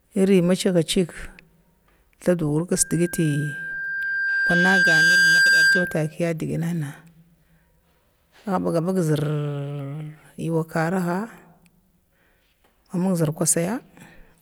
Iri macigit ciga thadur ba wurkisa kunaga nirvida hudara abaga zar yuwakaraga mamig zərkwasa